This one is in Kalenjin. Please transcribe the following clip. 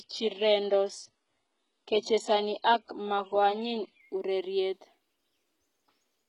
chirchirendos kechesani ak makoanyiy ureriet